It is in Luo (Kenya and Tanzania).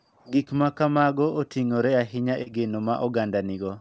Gik ma kamago oting�ore ahinya e geno ma oganda nigo.